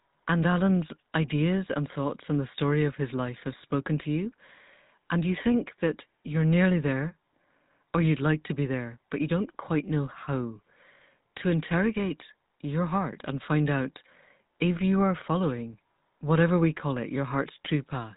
and Alan's ideas and thoughts and the story of his life have spoken to you, and you think that you're nearly there or you'd like to be there, but you don't quite know how, to interrogate your heart and find out if you are following whatever we call it, your heart's true path,